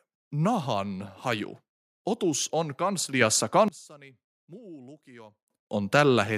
nahan haju. Otus on kansliassa kanssani, muu lukio on tällä